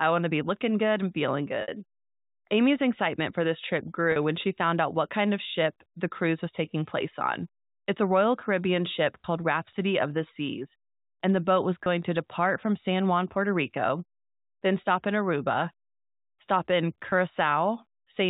I want to be looking good and feeling good. Amy's excitement for this trip grew when she found out what kind of ship the cruise was taking place on. It's a Royal Caribbean ship called Rhapsody of the Seas, and the boat was going to depart from San Juan, Puerto Rico, then stop in Aruba, stop in Curacao, St.